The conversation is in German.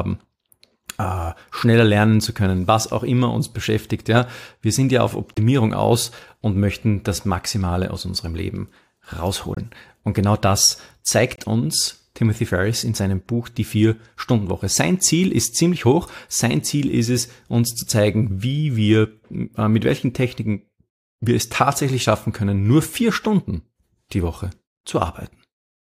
haben, äh, schneller lernen zu können, was auch immer uns beschäftigt. Ja? Wir sind ja auf Optimierung aus und möchten das Maximale aus unserem Leben rausholen. Und genau das zeigt uns Timothy Ferris in seinem Buch Die Vier-Stunden-Woche. Sein Ziel ist ziemlich hoch. Sein Ziel ist es, uns zu zeigen, wie wir, äh, mit welchen Techniken wir es tatsächlich schaffen können, nur vier Stunden die Woche zu arbeiten.